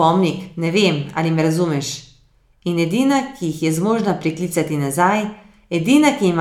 pomnik, ne vem, ali me razumeš, in edina, ki jih je zmožna priklicati nazaj, edina, ki